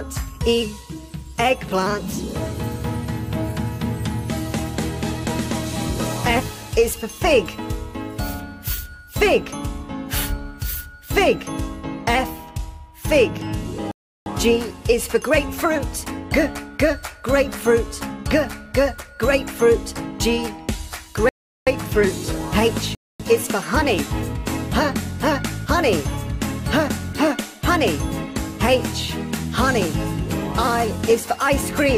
E eggplant. F is for fig. Fig. Fig. F. Fig. G is for grapefruit. G. G. Grapefruit. G. G. Grapefruit. G. Grapefruit. H is for honey. H. H. Honey. H. H. Honey. H. Honey. I is for ice cream.